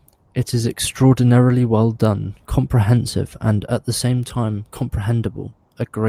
It is extraordinarily well done, comprehensive and at the same time comprehendible-a great